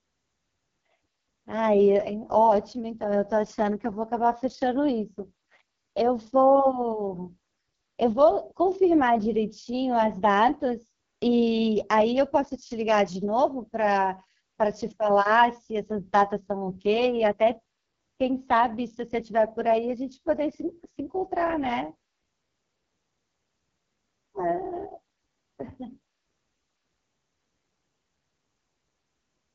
Ai, é- ótimo, então eu tô achando que eu vou acabar fechando isso. Eu vou. Eu vou confirmar direitinho as datas e aí eu posso te ligar de novo para para te falar se essas datas são ok, e até quem sabe se você estiver por aí a gente poder se, se encontrar, né?